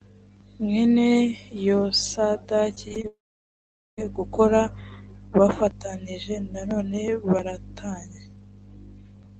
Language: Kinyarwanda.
mwene yosadaki gukora bafatanije none baratanye